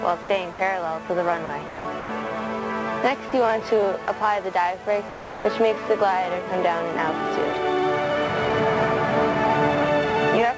while staying parallel to the runway. Next, you want to apply the dive brake, which makes the glider come down in altitude. You have